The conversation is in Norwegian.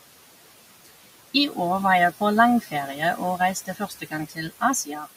I år var jeg på langferie og reiste første gang til Asia,